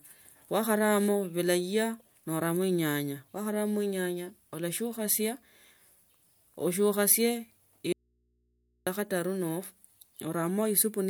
wakharamo bila iya noramo inyanya. Wakharamo inyanya olashukhasia ashukhasia oshukhasie khatano no oramo isupu